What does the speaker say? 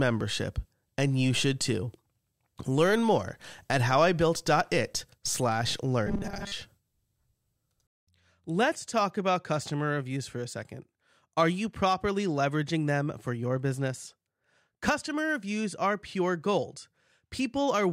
membership, and you should too. Learn more at howibuilt.it slash LearnDash. Let's talk about customer reviews for a second. Are you properly leveraging them for your business? Customer reviews are pure gold. People are